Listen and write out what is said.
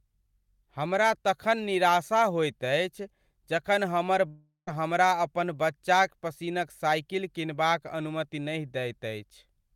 हमरा तखन निराशा होएत अछि जखन हमर हमरा अपन बच्चाक पसिन्नक साइकिल किनबाक अनुमति नहि दैत अछि।